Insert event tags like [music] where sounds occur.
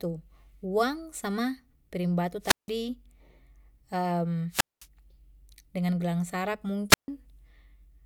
itu uang sama piring batu tadi [hesitation] dengan gelang sarak mungkin